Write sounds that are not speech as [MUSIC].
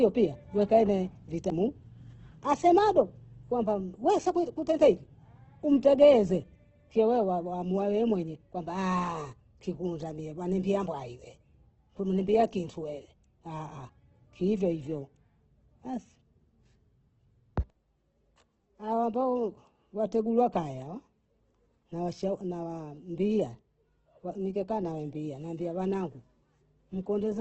pia mwekane vitamu, asemado kwamba we sikukutendia hivyo, umtegeze [HESITATION] kiwawe wamla we mwenye kwamba [HESITATION] kikunja mie banambia mbai wee, hunaniambia kitu wee [HESITATION] kihivyo hivyo basi, [HESITATION] ambao wategulwa kaya [HESITATION] nawaambia, nkikaa nawaambia wanangu mkulizaa